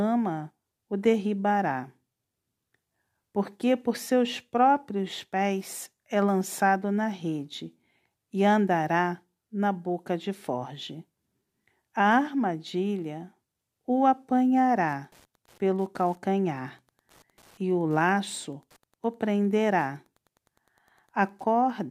trama o derribará. Porque por seus próprios pés é lançado na rede, e andará na boca de forge. A armadilha o apanhará pelo calcanhar e o laço o prenderá. A corda